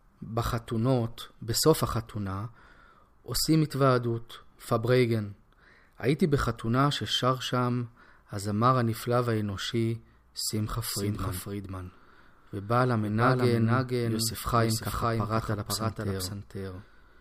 בחתונות, בסוף החתונה, עושים התוועדות, פברייגן. הייתי בחתונה ששר שם הזמר הנפלא והאנושי שמחה פרידמן. ובעל המנגן יוסף חיים ככה פרט על הפסנתר.